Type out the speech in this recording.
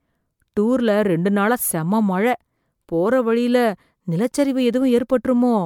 டூர்ல ரெண்டு நாளா செம்ம மழை, போறவழியில நிலச்சரிவு எதுவும் ஏற்பட்டுருமோ?